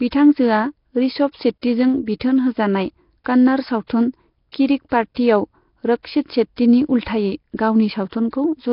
बिथांजोआ ऋषभ शेट्टीजों बिथोन होजानाय कन्नड़ सावथुन किरिक पार्टीयाव रक्षित शेट्टीनि उल्थायै गावनि सावथुनखौ